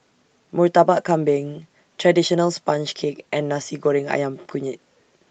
Murtabak Kambing Traditional Sponge Cake and Nasi Goreng Ayam Kunyit